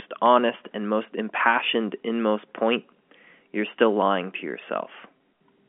honest and most impassioned inmost point, you're still lying to yourself.